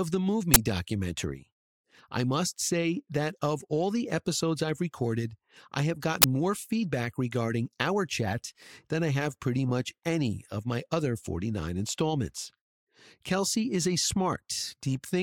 of the Move Me documentary. I must say that of all the episodes I've recorded, I have gotten more feedback regarding our chat than I have pretty much any of my other 49 installments. Kelsey is a smart, deep